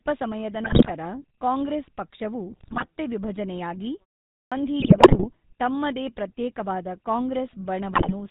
ಸಮಯದ ನಂತರ, ಕಾಂಗ್ರೆಸ್ ಪಕ್ಷವು ಮತ್ತೆ ವಿಭಜನೆಯಾಗಿ, ಗಾಂಧಿಯವರು ತಮ್ಮದೇ ಪ್ರತ್ಯೇಕವಾದ ಕಾಂಗ್ರೆಸ್ ಬಣವನ್ನು